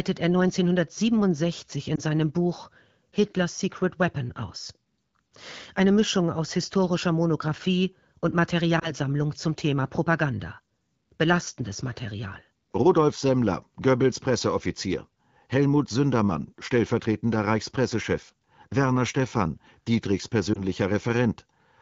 breitet er 1967 in seinem Buch Hitlers Secret Weapon aus. Eine Mischung aus historischer Monographie und Materialsammlung zum Thema Propaganda belastendes Material. Rudolf Semmler, Goebbels Presseoffizier. Helmut Sündermann, stellvertretender Reichspressechef. Werner Stephan, Dietrichs persönlicher Referent.